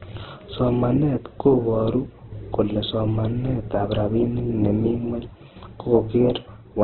Somanet koboru kole somanetab rabinik nemi gwony, ko koree